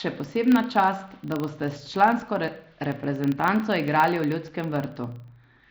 še posebna čast, da boste s člansko reprezentanco igrali v Ljudskem vrtu?